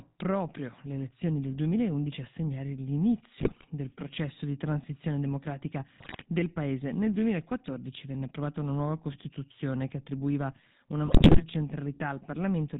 proprio le elezioni del 2011 a segnare l'inizio del processo di transizione democratica del paese. Nel 2014 venne approvata una nuova Costituzione che attribuiva una maggiore centralità al Parlamento e